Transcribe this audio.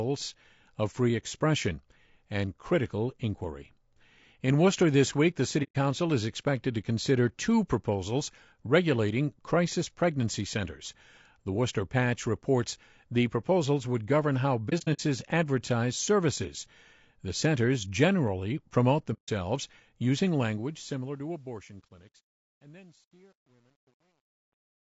of free expression and critical inquiry. In Worcester this week, the City Council is expected to consider two proposals regulating crisis pregnancy centers. The Worcester Patch reports the proposals would govern how businesses advertise services. The centers generally promote themselves using language similar to abortion clinics and then steer women away from getting the